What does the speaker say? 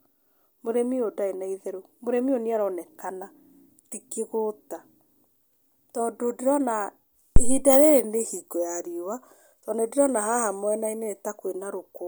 mũrĩmi ũyũ ndarĩ na itherũ. Mũrĩmi ũyũ nĩaronekana ti kĩgũta tondũ ndĩrona ihinda rĩrĩ nĩ hingo ya riũa, tondũ nĩndĩrona haha mwena-inĩ nĩ ta kwĩna rũkũngũ,